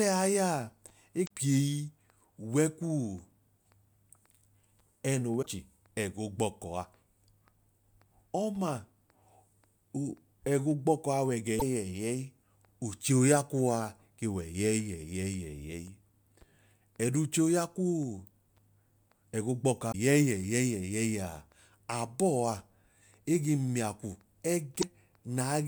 a i yaa pie yi wẹẹ kuu ẹnoo ẹgoo gbọọka aa. Ọma, oẹgoo gbọkọọ a yẹiẹyẹiẹyẹi uche oya kuwa ke wẹyẹiyẹiyẹi. Ẹduchẹ o ya kuu ẹgoo gbọọkọ wẹyẹiyẹiyẹiyẹi a abọa ege mia ku ẹgẹ naa